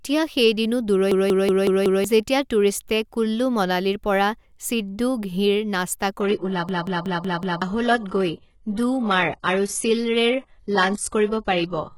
এতিয়া সেই দিনো দূৰৈত যেতিয়া টুৰিষ্টে কুল্লু মনালীৰ পৰা সিড্ডু ঘি ৰ নাস্তা কৰি ওলাব লাহোলত গৈ দু মাৰ আৰু চিলড়ে ৰ লাঞ্চ কৰিব পাৰিব।